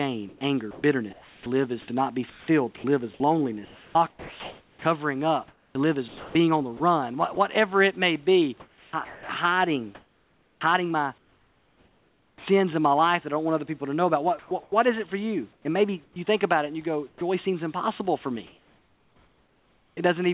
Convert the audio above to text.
shame, anger, bitterness. To live as to not be fulfilled. To live as loneliness, hypocrisy, covering up. To live as uh, being on the run, whatever it may be, hiding, hiding my sins in my life that I don't want other people to know about. What, what, what is it for you? And maybe you think about it and you go, joy seems impossible for me. It doesn't even